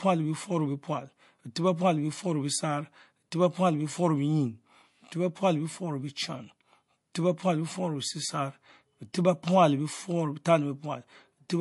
bepual le befurr le bepual, Betep bepul le befur le besarr, Betep bepual le befur le bienyi, Betep bepual le befur le becham, Betep bepural le befur le besiesarr, Betep bepual le befurrle befamibiepul, Betep